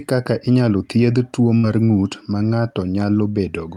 kaka inyalo thiedh tuo mar ng’ut ma ng’ato nyalo bedogo?